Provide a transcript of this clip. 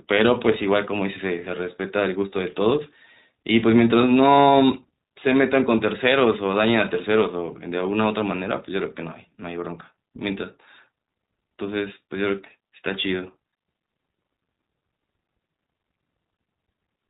pero pues igual como dices, se, se respeta el gusto de todos y pues mientras no se metan con terceros o dañen a terceros o de alguna u otra manera, pues yo creo que no hay, no hay bronca. Mientras, entonces, pues yo creo que está chido.